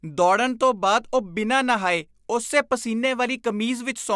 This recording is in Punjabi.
ਦੌੜਨ ਤੋਂ ਬਾਅਦ ਉਹ ਬਿਨਾਂ ਨਹਾਏ ਉਸੇ ਪਸੀਨੇ ਵਾਲੀ ਕਮੀਜ਼ ਵਿੱਚ ਸੌਂ